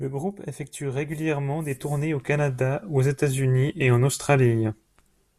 Le groupe effectue régulièrement des tournées au Canada, aux États-Unis et en Australie.